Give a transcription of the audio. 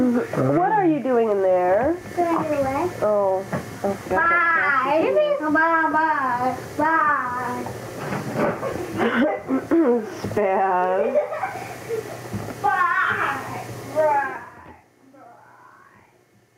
what are you doing in there? Oh. oh bye. Bye. Bye. Bye. Spaz.